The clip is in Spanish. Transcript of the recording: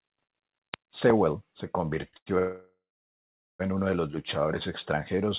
Sewell se convirtió en uno de los luchadores extranjeros